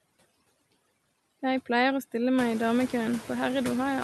Jeg pleier å stille meg i damekøen, på herredo har jeg